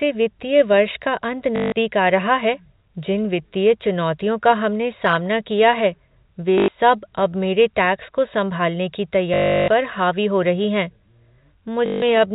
वित्तीय वर्ष का अंत नज़दीक आ रहा है, जिन वित्तीय चुनौतियों का हमने सामना किया है, वे सब अब मेरी टैक्स को सँभालने की तैयारी पर हावी हो रही हैं। मुझमें अब